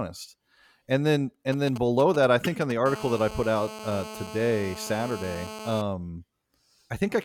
honest and then and then below that i think on the article that i put out uh, today saturday um, i think i